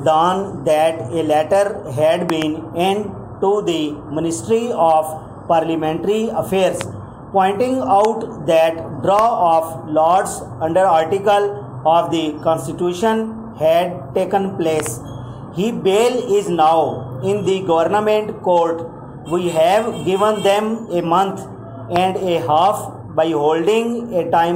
Dawn that a letter had been sent to the Ministry of Parliamentary Affairs pointing out that draw of Lords under article of the Constitution had taken place. He bail is now in the government court. We have given them a month and a half by holding a timely